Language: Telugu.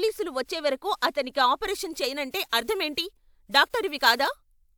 పోలీసులు వచ్చేవరకు అతనికి ఆపరేషను చెయ్యనంటే అర్ధమేంటి? డాక్టరువి కాదా?